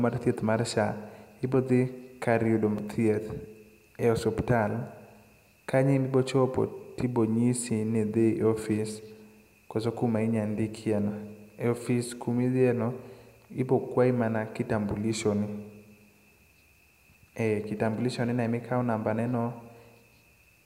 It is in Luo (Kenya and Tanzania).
mar thieth mar SHA, ibo dhi kar yudo thieth e osuptal. Kanyo e ma ibo chopo tibo nyisi nidhi e ofis, koso kuma inya ndhiki e no. E ofis kuma idhieno, ibo kwayi mana kitambulisho ni. E kitambulisho[c]s ni no, emikawe namba ne no,